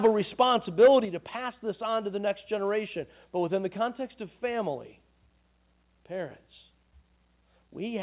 a responsibility to pass this on to the next generation. But within the context of family, parents, we